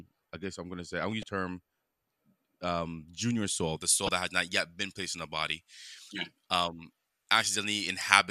I guess I'm gonna say I'm gonna use term um, junior soul, the soul that has not yet been placed in the body, yeah. um, accidentally inhabits